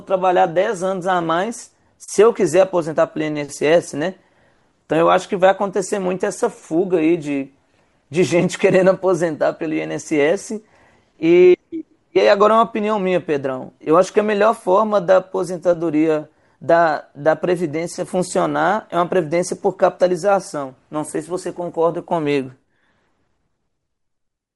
trabalhar 10 anos a mais se eu quiser aposentar pelo INSS, né? Então eu acho que vai acontecer muito essa fuga aí de, de gente querendo aposentar pelo INSS. E, e aí agora é uma opinião minha, Pedrão. Eu acho que a melhor forma da aposentadoria, da, da Previdência funcionar é uma Previdência por capitalização. Não sei se você concorda comigo.